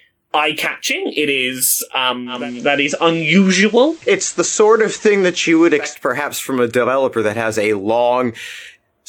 eye catching. It is um, that is unusual. It's the sort of thing that you would expect, perhaps, from a developer that has a long